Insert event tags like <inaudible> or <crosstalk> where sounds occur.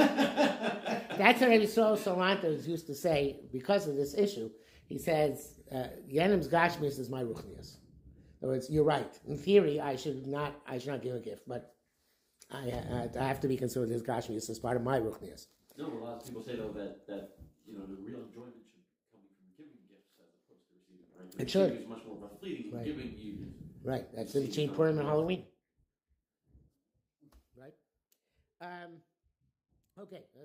Yeah. <laughs> That's what Rabbi Saul Solantos used to say because of this issue. He says, uh, Yenim's Gashmis is my Ruchnias. In other words, you're right. In theory, I should not, I should not give a gift, but I, uh, I have to be considered as Gashmis as part of my Ruchnias. No, a lot of people say, though, that, that you know, the real enjoyment should coming from giving gifts as opposed to receiving, right? It should. is much more about fleeting. Right. Giving you. Right. That's in between Purim and Halloween. Right. Um, okay. That's